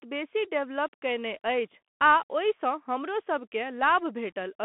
बेसी डेवलप कयने अछि आ ओहिसँ हमरोसबकेँ लाभ भेटल